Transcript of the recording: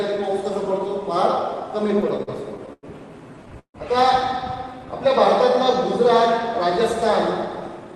ठिकाणी पाऊस कसा पडतो फार कमी पडत असतो आता आपल्या भारतातला गुजरात राजस्थान